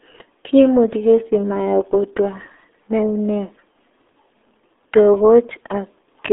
kiimuch kesi Maya kotwa neuneg, togoch ak